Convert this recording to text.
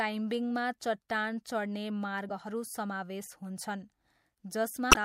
क्लाइम्बिङमा चट्टान चढ्ने मार्गहरू समावेश हुन्छन् जसमा